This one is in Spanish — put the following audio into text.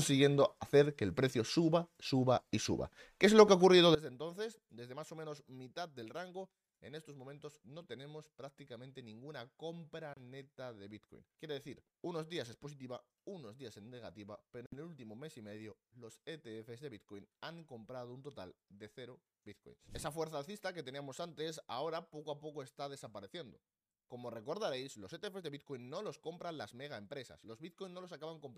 consiguiendo hacer que el precio suba, suba y suba. ¿Qué es lo que ha ocurrido desde entonces? Desde más o menos mitad del rango, en estos momentos no tenemos prácticamente ninguna compra neta de Bitcoin. Quiere decir, unos días es positiva, unos días en negativa, pero en el último mes y medio los ETFs de Bitcoin han comprado un total de cero Bitcoins. Esa fuerza alcista que teníamos antes ahora poco a poco está desapareciendo. Como recordaréis, los ETFs de Bitcoin no los compran las mega empresas. Los Bitcoin no los acaban